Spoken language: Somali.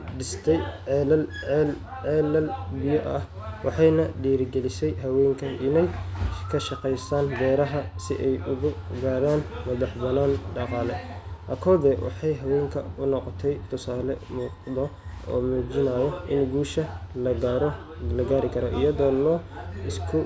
dhistay ceelal biyo ah, waxayna dhiirrigelisay haweenka inay ka shaqeeyaan beeraha si ay u gaaraan madax-bannaani dhaqaale. Akothee waxay haweenka u noqotay tusaale muuqda oo muujinaya in guusha la gaari karo, iyada oo la iskugu